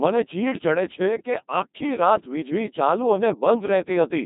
મને ચીડ ચડે છે કે આખી રાત વીજળી ચાલુ અને બંધ રહેતી હતી.